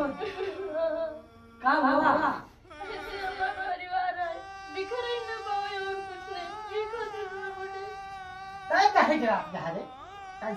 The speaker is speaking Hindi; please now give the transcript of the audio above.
भौजी का हुआ ऐसे हमारा परिवार है बिखर ही पावे और कुछ नहीं ये खातिर मैं बोले तय कहे जा रे